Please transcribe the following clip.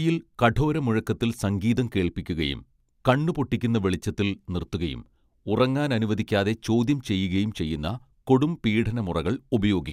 കഠോര മുഴക്കത്തിൽ സംഗീതം കേൾപ്പിക്കുകയും കണ്ണുപൊട്ടിക്കുന്ന വെളിച്ചത്തിൽ നിർത്തുകയും ഉറങ്ങാനനുവദിക്കാതെ ചോദ്യം ചെയ്യുകയും ചെയ്യുന്ന കൊടും പീഡനമുറകൾ ഉപയോഗിക്കും